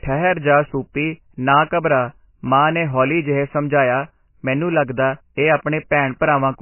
ਠਹਿਰ ਜਾ ਸੂਪੀ ਨਾ ਘਬਰਾ ਮਾਂ ਨੇ ਹੌਲੀ ਜਿਹੇ ਸਮਝਾਇਆ ਮੈਨੂੰ ਲੱਗਦਾ ਇਹ ਆਪਣੇ ਭੈਣ ਭਰਾਵਾਂ